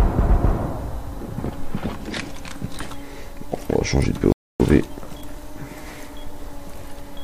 On va changer de POV.